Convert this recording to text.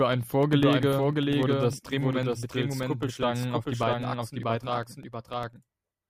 Über ein Vorgelege wurde das Drehmoment mittels Kuppelstangen auf die beiden Achsen übertragen.